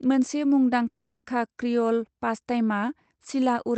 मोनसे मुंदांखा क्रिअ'ल पासटाइमआ सिला